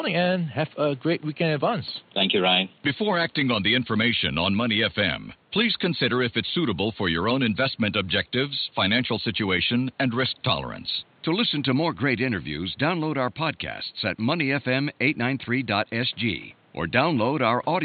morning and have a great weekend in advance. Thank you, Ryan. Before acting on the information on Money FM, please consider if it's suitable for your own investment objectives, financial situation, and risk tolerance. To listen to more great interviews, download our podcasts at moneyfm893.sg or download our